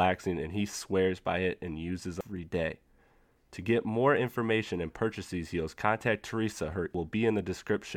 relaxing, and he swears by it and uses every day. To get more information and purchase these heels, contact Teresa. Her will be in the description